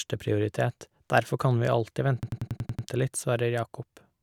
første prioritet; derfor kan vi alltid vente litt, svarer Yaqub.